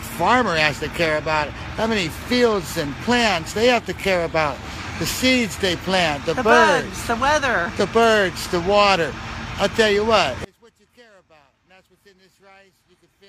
farmer has to care about. How many fields and plants they have to care about the seeds they plant, the, the birds, the weather, the birds, the water. I'll tell you what, it's what you care about. And that's what's in this rice. You can feel